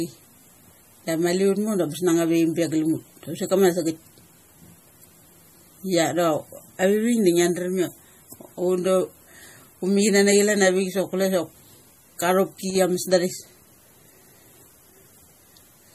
chi da mali ngo da bes nanga ma vaim be ia galum ut kusek ka ma sagek. I da avivik da nga drum ia undu, un mi kina nachi chalan bi avik sok kule sok ka thopki kia mes da thes.